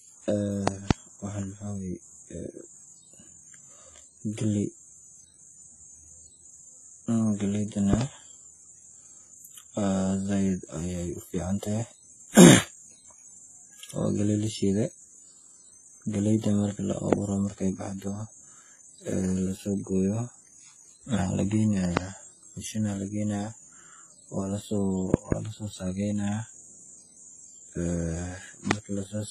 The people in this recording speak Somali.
Aa waxaan maxa waya galay galaydanah saaid ayay uficantahay waa galay laa shiday galaydan marka la awuuroh markay baxdoh laa sogoyoh. maxa lagaynah machine. aya lagayni waa la sosagaynah marki laa